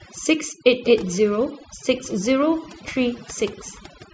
six eight eight zero six zero three six